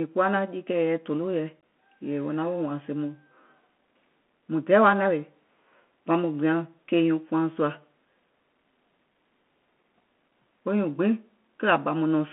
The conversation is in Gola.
mìŋ kuwa naȧŋ jiikɛ̀ɛ yɛi tòloò yɛi, yèè wò naŋ woò wȧȧŋ sèè mùŋ dɛɛ̀ wa nȧwèè, ɓɔ̀ mùŋ gbìàŋ kèì nyùùŋ kùàŋ sùà. Wo nyùùŋ gbiŋ, kìlà ɓɔ̀ mùŋ nɔ̀ŋ